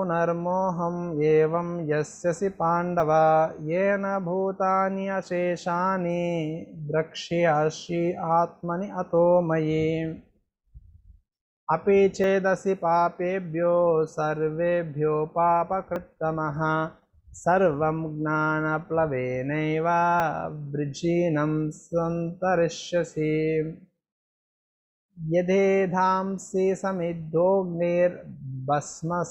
पुनर्मोहम् एवं यस्यसि पाण्डवा येन भूतानि अशेषानि द्रक्ष्यासि आत्मनि अतो मयि अपि चेदसि पापेभ्यो सर्वेभ्यो पापकृत्तमः सर्वं ज्ञानप्लवेनैव वृजिनं सन्तरिष्यसि यथेधांसि समिद्धोऽग्निर्भस्मसत्कुरुते